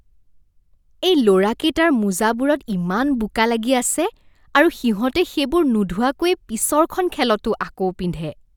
এই ল'ৰাকেইটাৰ মোজাবোৰত ইমান বোকা লাগি আছে আৰু সিহঁতে সেইবোৰ নোধোৱাকৈয়ে পিছৰখন খেলতো আকৌ পিন্ধে।